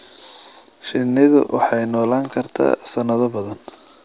Shinnidu waxay noolaan kartaa sanado badan.